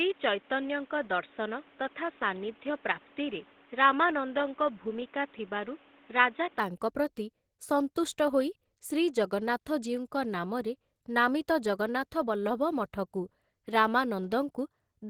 ଶ୍ରୀଚୈତନ୍ୟଙ୍କ ଦର୍ଶନ ତଥା ସାନ୍ନିଧ୍ୟ ପ୍ରାପ୍ତିରେ ରାମାନନ୍ଦଙ୍କ ଭୂମିକା ଥିବାରୁ ରାଜା ତାଙ୍କ ପ୍ରତି ସନ୍ତୁଷ୍ଟ ହୋଇ ଶ୍ରୀଜଗନ୍ନାଥଜୀଉଙ୍କ ନାମରେ ନାମିତ ଜଗନ୍ନାଥବଲ୍ଲଭ ମଠକୁ ରାମାନନ୍ଦଙ୍କୁ